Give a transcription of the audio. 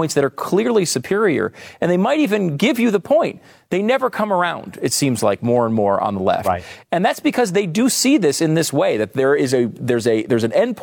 that are clearly superior, and they might even give you the point, they never come around, it seems like, more and more on the left. Right. And that's because they do see this in this way that there is a there's a there's an end